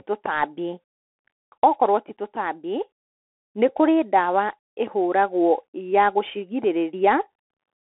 tũtambi. Okorwo ti tũtambi nĩkũrĩ ndawa ĩhũragwo ya gũcigirĩrĩria